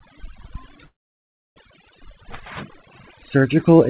Surgical